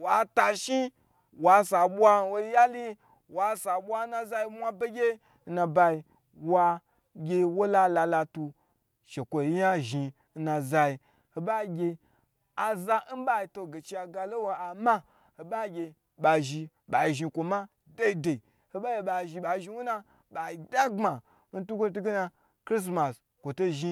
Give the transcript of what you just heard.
wa ta shin, wa sa bwa nwo yaliyi wa sa bwa in azayi in mwabegye, ina abayi wagye wo la shekwoyi laa la tu zhin ina aza yi aza inba toi nigai chiya gaba in wo ho ba gye ba zhi ba zhi kwo ma dai dai, ho ba ga ba zhi ba zhi inwu na bai da gbma intugena chrisimas kwo to zhi